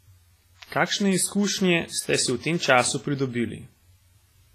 Kakšne izkušnje ste si v tem času pridobili?